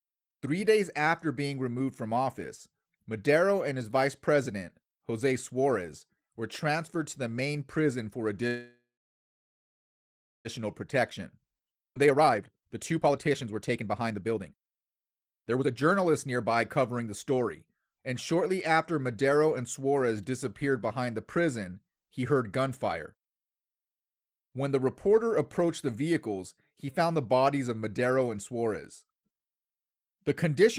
Three days after being removed from office, Madero and his vice president, Jose Suarez, were transferred to the main prison for additional protection. they arrived, the two politicians were taken behind the building. There was a journalist nearby covering the story, and shortly after Madero and Suarez disappeared behind the prison, he heard gunfire. When the reporter approached the vehicles, he found the bodies of Madero and Suarez. The conditions